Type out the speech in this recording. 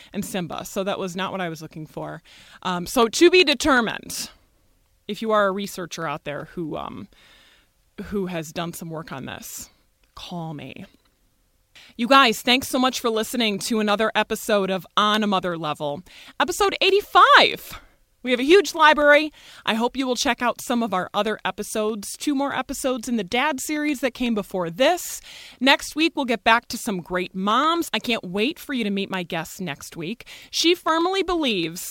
and Simba. So that was not what I was looking for. Um, so to be determined, if you are a researcher out there who um, who has done some work on this, call me. You guys, thanks so much for listening to another episode of On a Mother Level, episode 85. We have a huge library. I hope you will check out some of our other episodes, two more episodes in the dad series that came before this. Next week, we'll get back to some great moms. I can't wait for you to meet my guest next week. She firmly believes